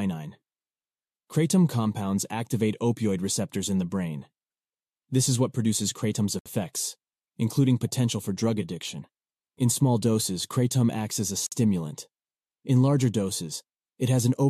Kratom compounds activate opioid receptors in the brain. This is what produces kratom's effects, including potential for drug addiction. In small doses, kratom acts as a stimulant. In larger doses, it has an